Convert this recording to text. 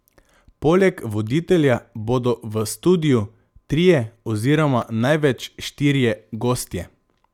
Poleg voditelja bodo v studiu trije oziroma največ štirje gostje.